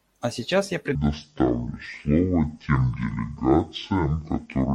А сейчас я предоставлю слово тем делегациям, которые